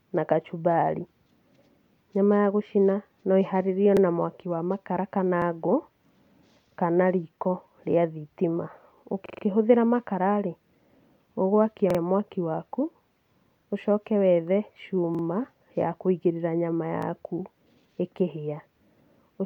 na kachumbari. Nyama ya gũcina no ĩharĩrĩirio na mwaki wa makara kana ngũ, kana riko rĩa thitima. Ukĩhũthĩra makararĩ, ũgwakia mwaki waku, ũcoke wethe cuma ya kuigĩrĩra nyama yaku ĩkĩhia.